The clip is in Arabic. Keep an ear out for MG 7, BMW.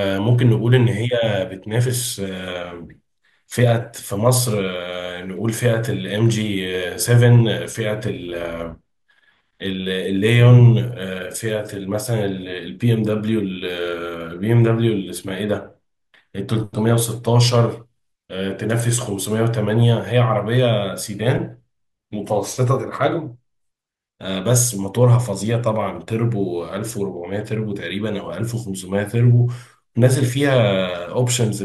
آه، ممكن نقول ان هي بتنافس آه، فئه في مصر آه، نقول فئه الام جي 7 فئه ال- الليون آه، فئة ال- مثلا البي ام دبليو البي ام دبليو اللي اسمها ايه ده ال 316 آه، تنافس 508 هي عربية سيدان متوسطة الحجم آه، بس موتورها فظيع طبعا تربو 1400 تربو تقريبا او 1500 تربو نازل فيها اوبشنز